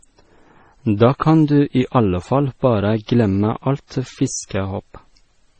Da kan du i alle fall bare glemme alt fiskehåp.